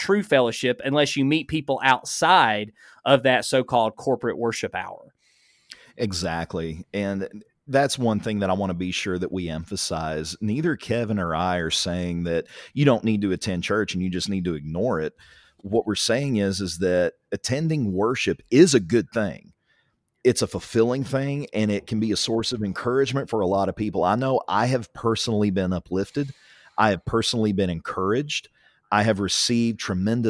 true fellowship unless you meet people outside of that so-called corporate worship hour. Exactly. And that's one thing that I want to be sure that we emphasize. Neither Kevin or I are saying that you don't need to attend church and you just need to ignore it. What we're saying is is that attending worship is a good thing. It's a fulfilling thing and it can be a source of encouragement for a lot of people. I know I have personally been uplifted. I have personally been encouraged. I have received tremendous